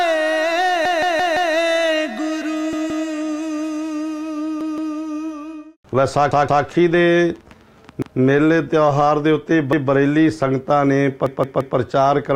वैसाखी दे ਮੇਲੇ ਤਿਉਹਾਰ ਦੇ ਉੱਤੇ ਬਰੇਲੀ ਸੰਗਤਾਂ ਨੇ ਪ੍ਰਚਾਰ ਕਰਨ